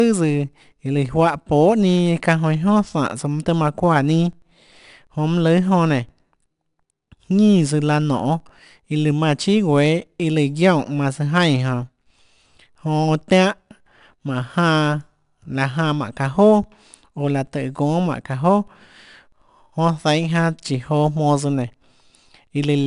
tsøã iã lùã juáhã pohà ninâ çánhã jonã iâ jonà zánhå tsouã mønâ tøhê manã çuáã ninâ jonã mønâ lùâ jonã nénå jínã tsøã laã nonê iã lùã manã chíà guéâ iâ lùã guionè manã søã jaínã jonã jonã tiánhã mánhå janã laã janã jmánhå çaã joà oå láå tùhå gónâ jmánhå çaã joà jonã zainhå janã chíhå jonå jmonå tsøã nénå iã